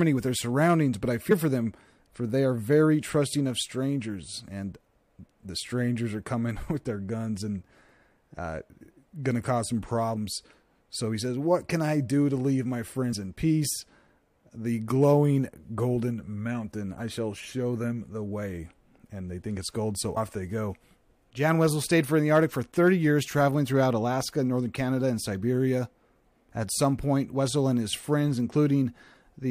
with their surroundings, but I fear for them, for they are very trusting of strangers, and the strangers are coming with their guns and uh, going to cause some problems. So he says, What can I do to leave my friends in peace? The glowing golden mountain. I shall show them the way. And they think it's gold, so off they go. Jan Welzl stayed for in the Arctic for 30 years, traveling throughout Alaska, northern Canada, and Siberia. At some point, Welzl and his friends, including the